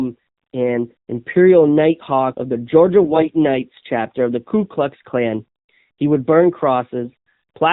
an Imperial Nighthawk of the Georgia White Knights chapter of the Ku Klux Klan. He would burn crosses,